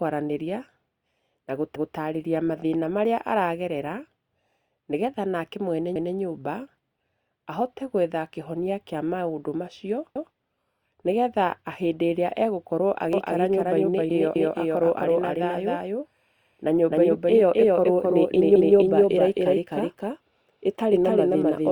kwaranĩria na gũtarĩria mathĩna marĩa aragerera, nake mwene nyũmba ahote gwetha kĩhonia kĩa maũndũ macio, nĩgetha hĩndĩ ĩrĩa egũkorwo agĩikara nyũmba-inĩ ĩyo akorwo arĩ na thayũ, na nyũmba ĩyo ĩkorwo nĩ nyũmba ĩraikarĩka, ĩtarĩ na mathĩna oromothe,